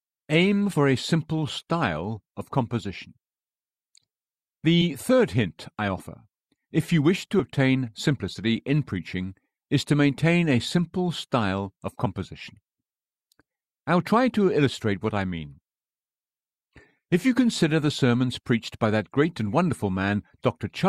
Aim for a simple style of composition. The third hint I offer, if you wish to obtain simplicity in preaching, is to maintain a simple style of composition. I'll try to illustrate what I mean. If you consider the sermons preached by that great and wonderful man, Dr.